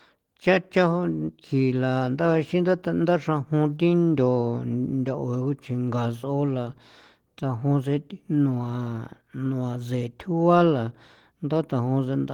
ncha nchao kjinla ndaxin nda ta ndaxra jun thi nthon nthon juchjinga s'ola thjajun sen nua nua seen thjuala nda thjajun sen